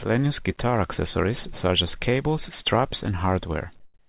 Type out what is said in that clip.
miscellaneous guitar accessories, such as cables, straps and hardware.